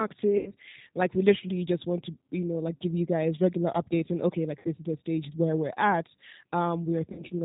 attractive like we literally just want to you know like give you guys regular updates and okay like this is the stage where we're at um, we're thinking